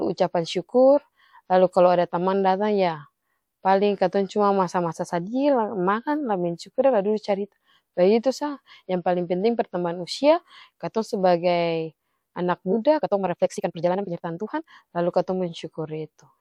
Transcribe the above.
ucapan syukur, lalu kalu ada tamang datang yah paling katong cuma masa-masa sadiki lah makan lah mensyukuri lah dudu carita, bagitu sa yang paling penting pertambahan usia katong sebagai anak muda katong merefleksikan perjalanan penyertaan tuhan lalu katong mensyukuri itu,